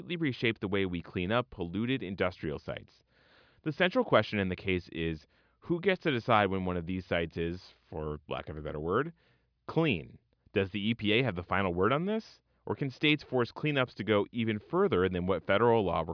reshape the way we clean up polluted industrial sites. The central question in the case is who gets to decide when one of these sites is, for lack of a better word, clean? Does the EPA have the final word on this? Or can states force cleanups to go even further than what federal law